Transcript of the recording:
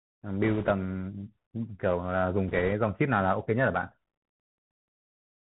ừ, build tầm kiểu là dùng cái dòng chip nào là ok nhất là bạn